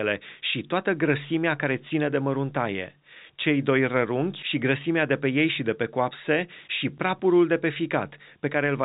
și toată grăsimea care ține de măruntaie, cei doi rărunchi și grăsimea de pe ei și de pe coapse și prapurul de pe ficat, pe care îl va